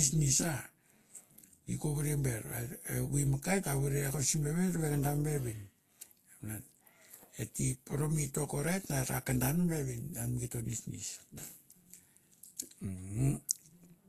nisnis ah gi ko vore ber a evoi mi ka eta vore kasi vevin va et ve kenda mi vevin. Malan eta poro mi tok orait na kanda an mi vevin ngan mi koto nisnis. 'Umm'